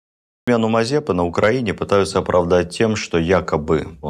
измену Мазепы на Украине пытаются оправдать тем, что якобы он